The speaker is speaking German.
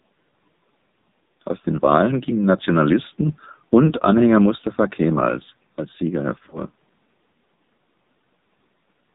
Aus den Wahlen gingen Nationalisten und Anhänger Mustafa Kemals als Sieger hervor.